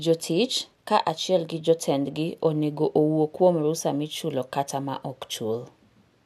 Jotich kaachiel gi jotendgi onego owuo kuom rusa michulo kata maok chul.